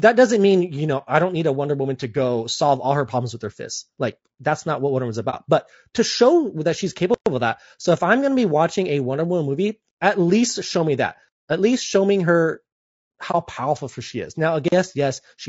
that doesn't mean you know I don't need a Wonder Woman to go solve all her problems with her fists. Like that's not what Wonder Woman's about. But to show that she's capable of that. So if I'm going to be watching a Wonder Woman movie, at least show me that. At least show me her how powerful she is. Now, I guess yes, she